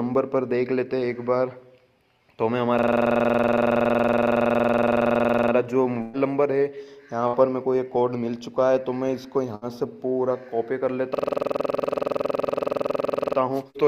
number पर देख लेते एक बार तो हमें हमारा जो मोबाइल नंबर है यहाँ पर मेरे को ये कोड मिल चुका है तो मैं इसको यहाँ से पूरा कॉपी कर लेता हूँ तो